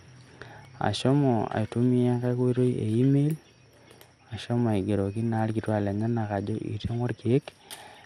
ashomo aitumiya enkae oitoi email ashomo aigeroki irkituak lenyenak ajoki eiting'o irkiek